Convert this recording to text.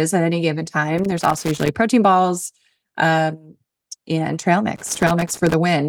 at any given time. There's also usually protein balls, um, and trail mix, trail mix for the win.